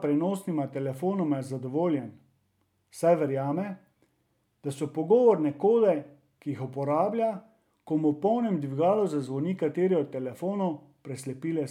prenosnima telefonoma je zadovoljen, saj verjame, da so pogovorne kode, ki jih uporablja, ko mu v polnem dvigalu zazvoni kateri od telefonov, preslepile